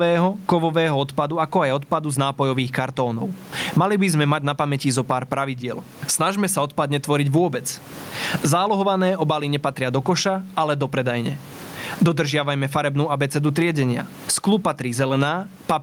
kovového odpadu, ako aj odpadu z nápojových kartónov. Mali by sme mať na pamäti zo pár pravidiel. Snažme sa odpad netvoriť vôbec. Zálohované obaly nepatria do koša, ale do predajne. Dodržiavajme farebnú abecedu triedenia. Sklu patrí zelená,